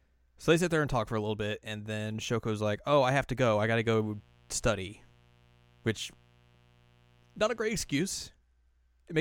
So they sit there and talk for a little bit, and then Shoko's like, "Oh, I have to go. I gotta go study," which not a great excuse. It